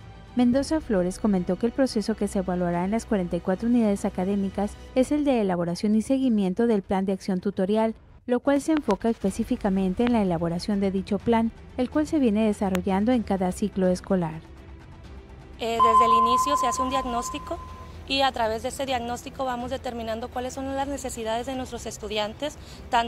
Mendoza Flores comentó que el proceso que se evaluará en las 44 unidades académicas es el de elaboración y seguimiento del plan de acción tutorial lo cual se enfoca específicamente en la elaboración de dicho plan, el cual se viene desarrollando en cada ciclo escolar. Eh, desde el inicio se hace un diagnóstico y a través de ese diagnóstico vamos determinando cuáles son las necesidades de nuestros estudiantes,